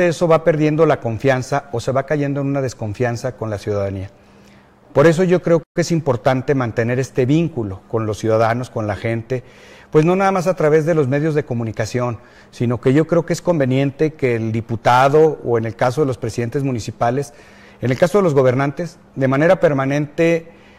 eso va perdiendo la confianza o se va cayendo en una desconfianza con la ciudadanía. Por eso yo creo que es importante mantener este vínculo con los ciudadanos, con la gente, pues no nada más a través de los medios de comunicación, sino que yo creo que es conveniente que el diputado o en el caso de los presidentes municipales, en el caso de los gobernantes, de manera permanente